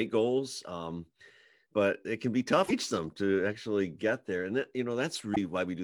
make goals um but it can be tough reach them to actually get there and that, you know that's really why we do